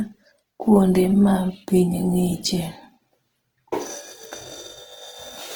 kwonde ma piny ng'iche.